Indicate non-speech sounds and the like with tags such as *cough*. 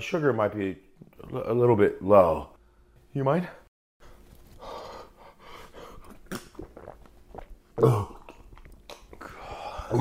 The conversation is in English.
sugar might be a little bit low. You mind? *sighs*